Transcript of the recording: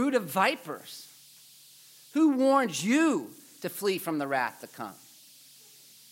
of vipers. Who warned you to flee from the wrath to come?